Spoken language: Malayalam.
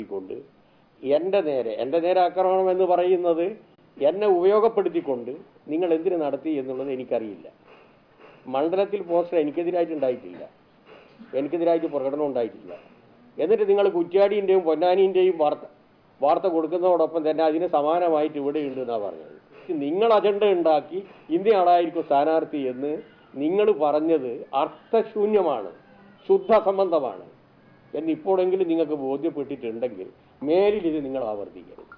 എൻ്റെ നേരെ എൻ്റെ നേരെ ആക്രമണം എന്ന് പറയുന്നത് എന്നെ ഉപയോഗപ്പെടുത്തിക്കൊണ്ട് നിങ്ങൾ എന്തിനു നടത്തി എന്നുള്ളത് എനിക്കറിയില്ല മണ്ഡലത്തിൽ പോസ്റ്റർ എനിക്കെതിരായിട്ട് ഉണ്ടായിട്ടില്ല എനിക്കെതിരായിട്ട് പ്രകടനം ഉണ്ടായിട്ടില്ല എന്നിട്ട് നിങ്ങൾ കുറ്റ്യാടിൻ്റെയും പൊന്നാനിൻ്റെയും വാർത്ത വാർത്ത കൊടുക്കുന്നതോടൊപ്പം തന്നെ അതിന് സമാനമായിട്ട് ഇവിടെ ഉണ്ട് എന്നാണ് പറഞ്ഞത് നിങ്ങൾ അജണ്ട ഉണ്ടാക്കി ഇന്ത്യയാളായിരിക്കും സ്ഥാനാർത്ഥി എന്ന് നിങ്ങൾ പറഞ്ഞത് അർത്ഥശൂന്യമാണ് ശുദ്ധ സംബന്ധമാണ് എന്നിപ്പോഴെങ്കിലും നിങ്ങൾക്ക് ബോധ്യപ്പെട്ടിട്ടുണ്ടെങ്കിൽ മേലിൽ ഇത് നിങ്ങൾ ആവർത്തിക്കരുത്